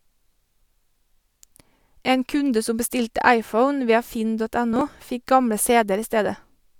En kunde som bestilte iphone via finn.no fikk gamle cd-er i stedet.